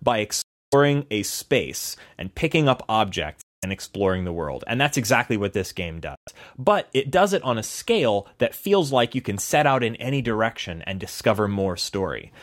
by exploring a space and picking up objects and exploring the world. And that's exactly what this game does. But it does it on a scale that feels like you can set out in any direction and discover more story.